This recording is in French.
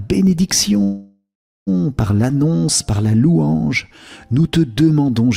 bénédiction, par l'annonce, par la louange. Nous te demandons,